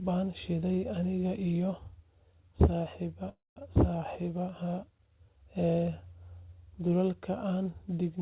baanu shidnay aniga iyo saaxiibbaday, dhuxulna waanu dhignay,